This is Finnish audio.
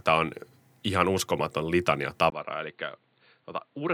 tämä on ihan uskomaton litania tavara, eli tota,